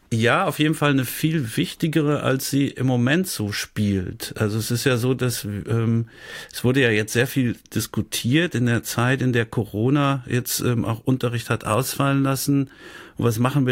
Ja, auf jeden Fall eine viel wichtigere, als sie im Moment so spielt. Also es ist ja so, dass ähm, es wurde ja jetzt sehr viel diskutiert in der Zeit, in der Corona jetzt ähm, auch Unterricht hat ausfallen lassen. Und was machen wir